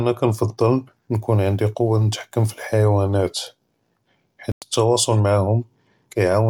אַנָא כַּנְפַדֵּל נְקוּן עַנְדִי קֻוַּה נִתְחַכַּם פִּאלְחַיְוַאנַאת חֵית אֶלְתַּוָּاصוּל מְעַאֲהוּם כַּיַעְוֵּנִי